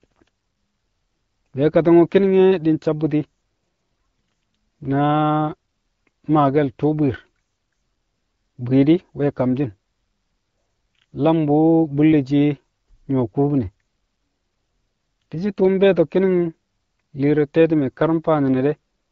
be̱e̱kati̱ng wu̱ ki̱ni̱ng e̱ di̱ nsabbu̱ti̱ na maakel tu̱u̱ bwi̱i̱r, bwi̱i̱di̱ we̱ kamshi̱n, nlam bu̱ bu̱lle̱ shiye nyu̱wo̱ kubine. Di̱shi̱ tu̱u̱ mbe̱e̱to̱ ki̱ni̱ng li̱i̱r re̱ te̱ti̱me̱ kar mfaa nyi̱ne̱ de̱.